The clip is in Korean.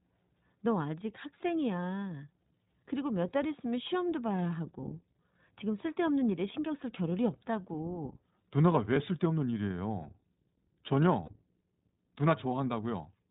너 아직 학생이야. 그리고 몇 달 있으면 시험도 봐야 하고 지금 쓸데없는 일에 신경 쓸 겨를이 없다고. 누나가 왜 쓸데없는 일이에요? 전혀. 누나 좋아한다고요.